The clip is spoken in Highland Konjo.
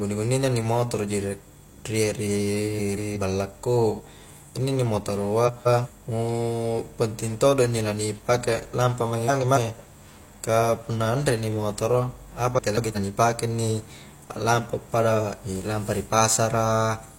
kunni-kunni na inni motoro ji rie-riek ri balla ku inni-inni motoro a panting todo inni la ni pake lampa mange-mange ka punna anre ni motoro apa gitte la ni pake inni aklampa pada, lampa ri pasara